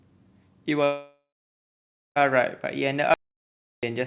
it was car ride but it ended up than just